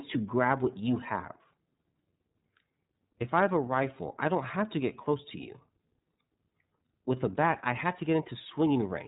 to grab what you have. If I have a rifle, I don't have to get close to you. With a bat, I have to get into swinging